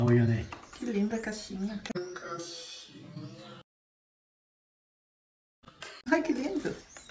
olhando aí. Que linda caixinha. Ai, que lindo.